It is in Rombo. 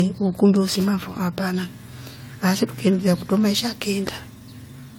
ukumbi uzuma fo hapana laaze kute ngeikia kuto maisha kenga